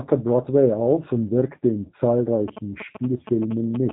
Broadway auf und wirkte in zahlreichen Spielfilmen mit.